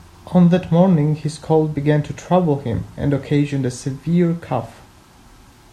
On that morning his cold began to trouble him and occasioned a severe cough.